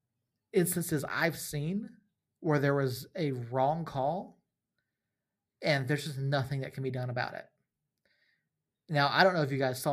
instances I've seen where there was a wrong call and there's just nothing that can be done about it. Now, I don't know if you guys saw